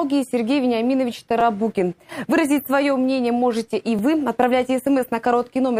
Сергей Вениаминович Тарабукин. Выразить свое мнение можете и вы. Отправляйте смс на короткий номер